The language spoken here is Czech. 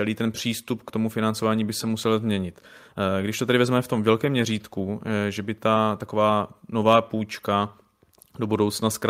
celý ten přístup k tomu financování by se musel změnit. Uh, když to tedy vezmeme v tom velkém měřítku, uh, že by ta taková nová půjčka do budoucna